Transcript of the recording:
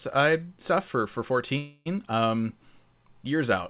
side stuff for for 14 um, years out